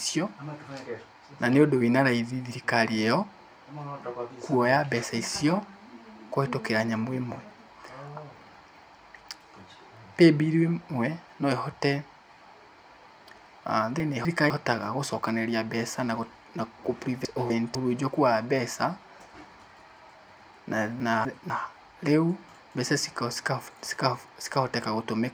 icio. Na nĩ ũndũ wĩna raithi thirikari ĩyo kuoya mbeca icio kũhĩtũkĩra nyamũ ĩmwe. Paybill ĩmwe no ĩhote thirikari nĩ ĩhotaga gũcokanĩrĩria mbeca na gũ prevent ũhurunjũku wa mbeca na rĩu mbeca cĩkahoteka gũtũmĩka